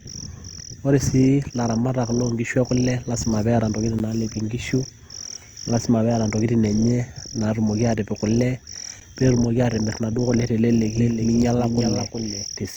Ore si ilaramatak lo nkishu ekule, na lasima peeta intokiting' nalepie nkishu, lasima peeta ntokiting' enye natumoki atipik kule, petumoki atimir inaduo kule teleleki minyala kule tesidai.